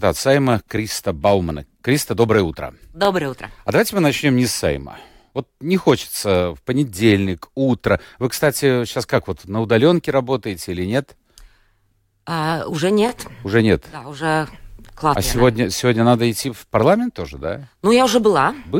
депутат Сайма Криста Баумана. Криста, доброе утро. Доброе утро. А давайте мы начнем не с Сайма. Вот не хочется в понедельник, утро. Вы, кстати, сейчас как, вот на удаленке работаете или нет? А, уже нет. Уже нет? Да, уже Клад, а сегодня, сегодня надо идти в парламент тоже, да? Ну, я уже была.